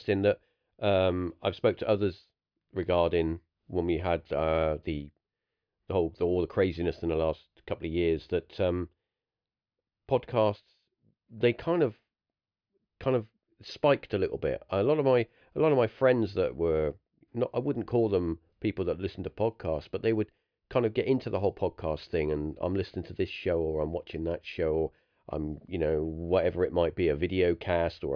that um, I've spoke to others regarding when we had uh, the the whole the, all the craziness in the last couple of years that um, podcasts they kind of kind of spiked a little bit. A lot of my a lot of my friends that were not I wouldn't call them people that listen to podcasts, but they would kind of get into the whole podcast thing and I'm listening to this show or I'm watching that show or I'm, you know, whatever it might be, a video cast or